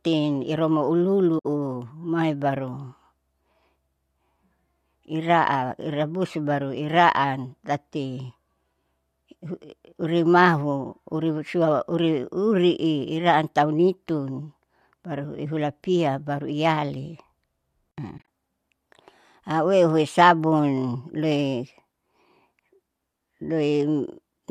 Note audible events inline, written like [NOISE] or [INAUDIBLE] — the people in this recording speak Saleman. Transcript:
mutin iroma uluulu'u maibaru iraa irabusu baru iraan tati urimahu uriisua uri uri'i iraan taunitun, baru ihulapia baru iyali. [HESITATION] haueue sabunle loinama